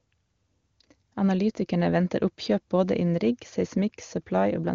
Analytikerne venter oppkjøp både innen rigg, seismikk, supply og